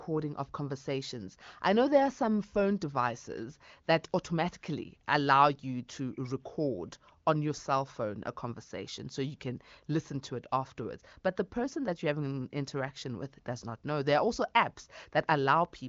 recording of conversations. I know there are some phone devices that automatically allow you to record on your cell phone a conversation so you can listen to it afterwards. But the person that you're having an interaction with does not know. There are also apps that allow people